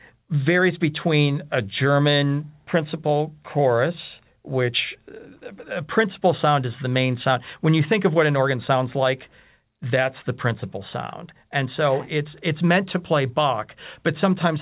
varies between a German principal chorus, which uh, a principal sound is the main sound. When you think of what an organ sounds like, that's the principal sound. And so it's it's meant to play Bach, but sometimes